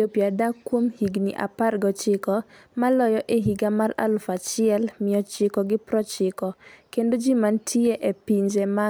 Ethiopia dak kuom higni 19 maloyo e higa mar 1990 kendo ji mantie e pinje ma